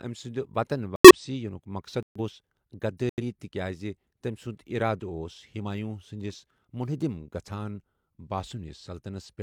أمہِ سنٛدِ وطن واپسی یِنُک مقصد اوس غدٲری تِکیٛازِ تٔمہِ سُنٛد اِرادٕ اوس ہمایوُں سندِس مٗنحدِم گژھان باسونِس سلطنتس